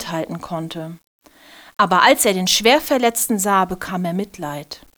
mithalten konnte. Aber als er den Schwerverletzten sah, bekam er Mitleid.